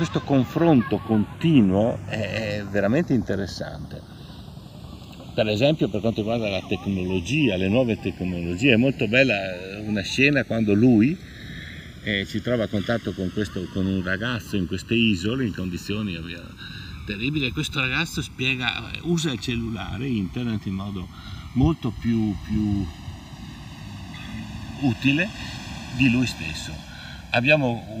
questo confronto continuo è, è veramente interessante per esempio per quanto riguarda la tecnologia, le nuove tecnologie, è molto bella eh, una scena quando lui eh, si trova a contatto con, questo, con, un ragazzo in queste isole in condizioni eh, terribili e questo ragazzo spiega, eh, usa il cellulare, internet in modo molto più, più utile di lui stesso abbiamo